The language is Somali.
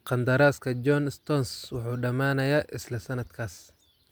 Qandaraaska John Stones wuxuu dhamaanayaa isla sanadkaas.